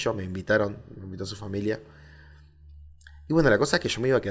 me invitaron, me invitó su familia. Y bueno, la cosa es que yo me iba a quedar